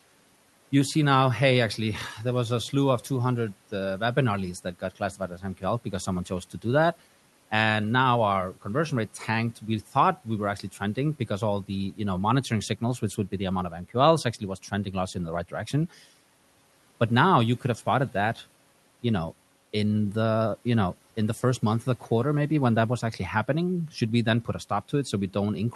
You see now, hey, actually, there was a slew of 200 uh, webinar leads that got classified as MQL because someone chose to do that. And now our conversion rate tanked. We thought we were actually trending because all the you know monitoring signals, which would be the amount of MQLs, actually was trending largely in the right direction. But now you could have spotted that, you know, in the you know in the first month of the quarter maybe when that was actually happening should we then put a stop to it so we don't